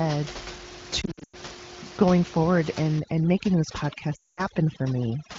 ahead to going forward and, and making this podcast happen for me